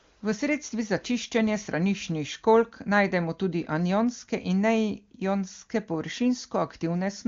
V sredstvih za čiščenje straniščnih školjk najdemo tudi anionske in neionske površinsko aktivne